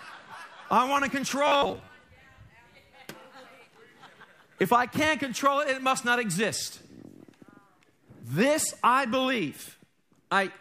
I want to control. If I can't control it, it must not exist. This, I believe, I